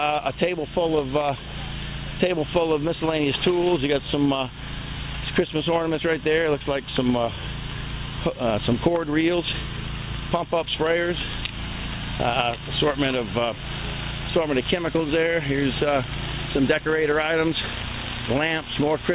a table full of uh, table full of miscellaneous tools. You got some uh, Christmas ornaments right there. Looks like some some cord reels, pump up sprayers, assortment of assortment of chemicals there. Here's some decorator items, lamps, more